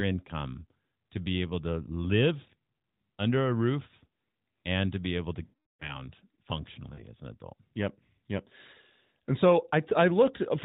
income to be able to live under a roof and to be able to around functionally as an adult. Yep. Yep. And so I, I looked for